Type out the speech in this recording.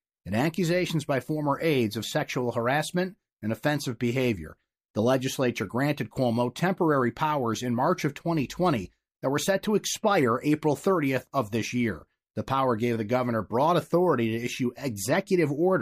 and accusations by former aides of sexual harassment and offensive behavior. The legislature granted Cuomo temporary powers in March of 2020 that were set to expire April 30th of this year. The power gave the governor broad authority to issue executive orders